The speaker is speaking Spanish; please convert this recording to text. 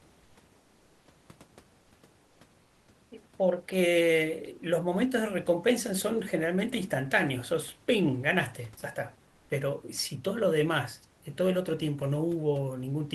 porque los momentos de recompensa son generalmente instantáneos, sos ping, ganaste, ya está. Pero si todo lo demás, en todo el otro tiempo no hubo ningún